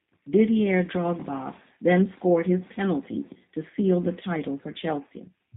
Didier Drogba then scored his penalty to seal the title for Chelsea.